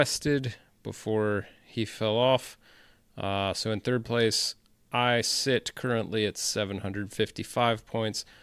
requested before he fell off. Uh, so in third place, I sit currently at 755 points.